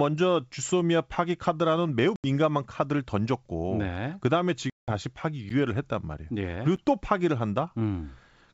먼저 주소미아 파기 카드라는 매우 민감한 카드를 던졌고 네. 그 다음에 지금 다시 파기 유예를 했단 말이에요. 네. 그리고 또 파기를 한다. 음.